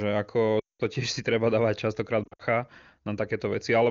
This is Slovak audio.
ako toto tiež si treba dávať častokrát bacha na takéto veci. Alebo